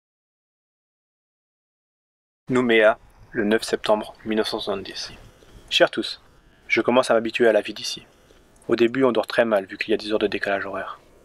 Nouméa, le 9 septembre 1970. Chers tous, je commence à m'habituer à la vie d'ici. Au début, on dort très mal vu qu'il y a des heures de décalage horaire.